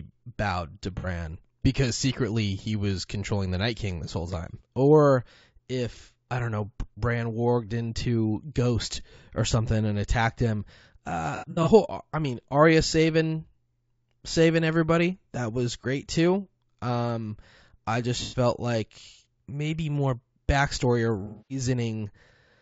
bowed to Bran because secretly he was controlling the Night King this whole time, or if I don't know Bran warged into Ghost or something and attacked him. Uh, the whole, I mean, Arya saving saving everybody that was great too. Um, I just felt like maybe more backstory or reasoning